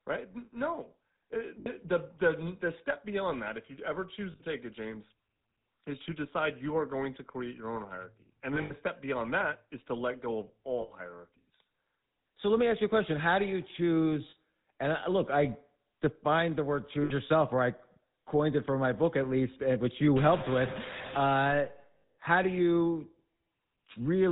right? No. Uh, the, the, the, the step beyond that, if you ever choose take it, James, is to decide you are going to create your own hierarchy. And then the step beyond that is to let go of all hierarchies. So let me ask you a question. How do you choose? And uh, look, I defined the word choose yourself, or I coined it for my book at least, eh, which you helped with. Uh, how do you really